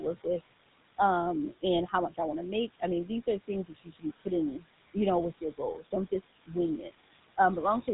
work with, um, and how much I want to make. I mean, these are things that you should be putting you know, with your goals. Don't just wing it. Um, long story